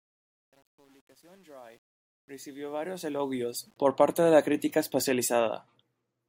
Tras su publicación, "Dry" recibió varios elogios por parte de la crítica especializada.